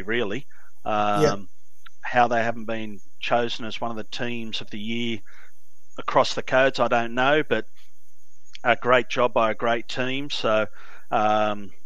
really. Um, yeah. How they haven't been chosen as one of the teams of the year across the codes, I don't know, but a great job by a great team. So um,